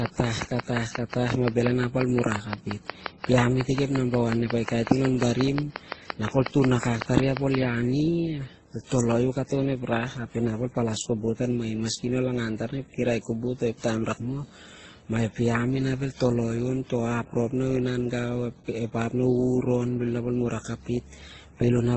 katah, katah mah bhel anap al murak kapit. Yam itik ep nambawan in- ep kaikai ting lon barim. Nah ku- ian- tari. ol palas kobot mahin. Mah ep yam, inap el toloi u- ting na u- inan kagau. Nah khol iahw akak tari ap adingau ap ol iani